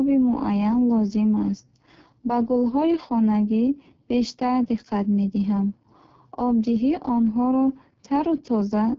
оби муайян лозим аст. Ба гулҳои хонагӣ бештар диққат медиҳам. Обдиҳӣ онҳоро тару тоза